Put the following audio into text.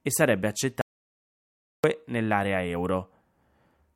e sarebbe accettato nell'area euro.